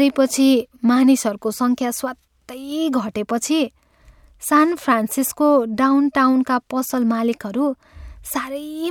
महामारीपछि मानिसहरूको सङ्ख्या स्वात्तै घटेपछि सान फ्रान्सिस्को डाउनटाउनका पसल मालिकहरू साह्रै